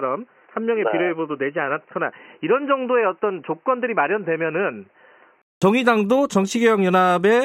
한 명의 네. 비례 후보도 내지 않았거나 이런 정도의 어떤 조건들이 마련되면은 어, 음. 정의당도 정치개혁연합에